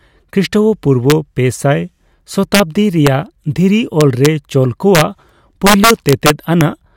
ᱠᱷᱨᱤᱥᱴᱚᱯᱩᱨᱵᱚ ᱯᱮ ᱥᱟᱨ ᱥᱚᱛᱟᱵᱽᱫᱤ ᱨᱮᱭᱟᱜ ᱫᱷᱤᱨᱤ ᱚᱞ ᱨᱮ ᱪᱳᱞ ᱠᱚᱣᱟᱜ ᱯᱳᱭᱞᱳ ᱛᱮᱛᱮᱫ ᱟᱱᱟᱜ